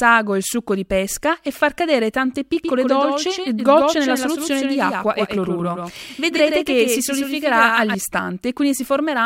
ago il succo di pesca e far cadere tante piccole dolce, gocce nella soluzione di acqua e cloruro. Vedrete che si solidificherà all'istante, quindi si formeranno